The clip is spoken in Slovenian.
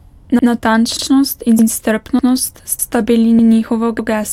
Natančnost in strpnost sta bili njihovo geslo.